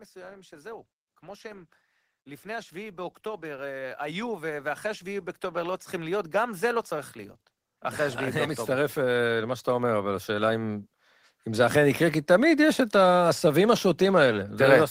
מסוימים שזהו, כמו שהם לפני השביעי באוקטובר אה, היו, ואחרי השביעי באוקטובר לא צריכים להיות, גם זה לא צריך להיות. אחרי השביעי באוקטובר. אני מצטרף אה, למה שאתה אומר, אבל השאלה אם, אם זה אכן יקרה, כי תמיד יש את העשבים השוטים האלה. תראה, זה